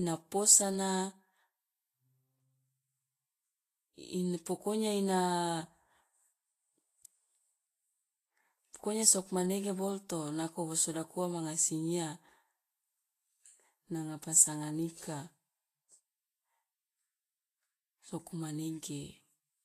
ina posana, in pokonya ina pokonya sokmanege boloto nako wo sodak ua manga sinyia, nanga pasangan ika soko manege.